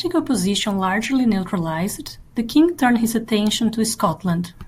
opposition largely neutralised, the king turned his attention to Scotland.